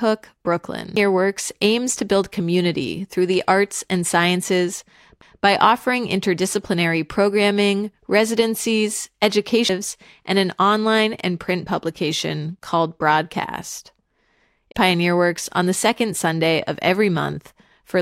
Hook, Brooklyn Pioneer Works aims to build community through the arts and sciences by offering interdisciplinary programming, residencies, education initiatives, and an online and print publication called Broadcast. Pioneer Works on the second Sunday of every month for